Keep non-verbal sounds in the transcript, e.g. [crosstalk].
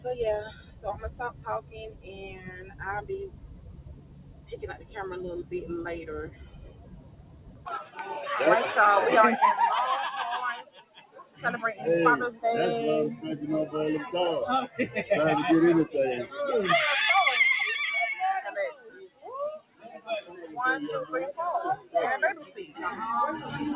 So yeah, so I'm going to stop talking and I'll be picking up the camera a little bit later. All right, y'all, we are in [laughs] celebrating hey, Father's Day. That's what I'm off all the cars. Trying to get anything. one, two, three, four. And a baby seat.